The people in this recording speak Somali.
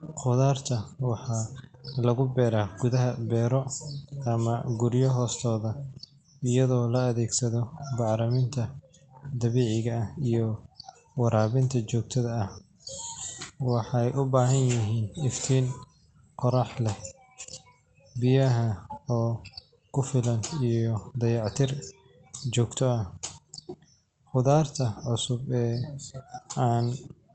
ayado la adeegsado bacraminta, waxeey ubahan yihin aifyiin, iyo dayac tir joogta